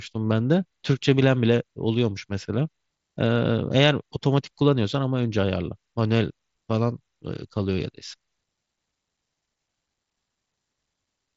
bulmuştum ben de. Türkçe bilen bile oluyormuş mesela. Eee, eğer otomatik kullanıyorsan ama önce ayarla. Manuel falan eee, kalıyor ya da